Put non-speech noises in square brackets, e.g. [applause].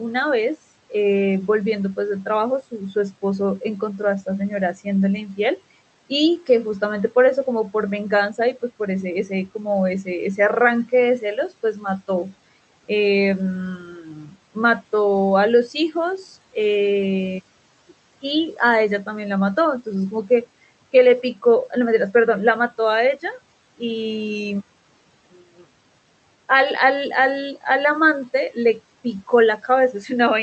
una vez eh, volviendo pues del trabajo, su, su esposo encontró a esta señora haciéndole infiel y que justamente por eso, como por venganza y pues por ese, ese, como ese, ese arranque de celos, pues mató. em, mató a los hijos, eh, y a ella también la mató. Entonces, como que, que le picó, no mentiras, perdón, la mató a ella y mm, al, al, al, al amante le picó la cabeza. [laughs] Es una